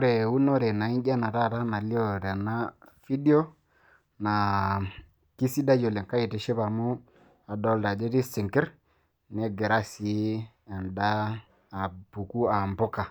ore eunore naaijo ena taata nalioo tena fidio naa, aisidai oleng. kaitiship amu, adolta ajo etii isinkir, negira sii edaa apuku aa mpuka,